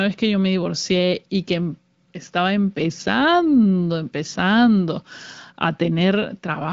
vez que yo me divorcié y que estaba empezando, empezando a tener